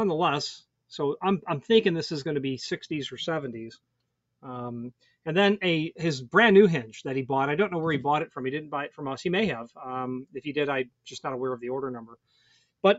nonetheless. So I'm, I'm thinking this is going to be 60s or 70s. Um, and then a his brand new hinge that he bought. I don't know where he bought it from. He didn't buy it from us. He may have. Um, if he did, I'm just not aware of the order number. But